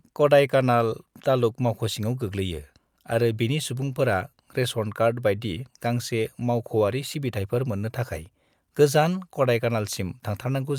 क'डाइकानाल तालुक मावख' सिङाव गोग्लैयो, आरो बेनि सुबुंफोरा रेशन कार्ड बायदि गांसे मावख'आरि सिबिथायफोर मोन्नो थाखाय गोजान क'डाईकानालसिम थांथारनांगौ